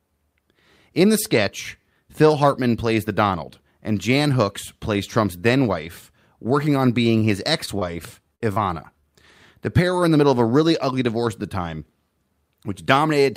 In the sketch, Phil Hartman plays the Donald and Jan Hooks plays Trump's then wife, working on being his ex wife, Ivana. The pair were in the middle of a really ugly divorce at the time, which dominated